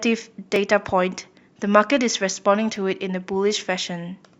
data point the market is responding to it in a bullish fashion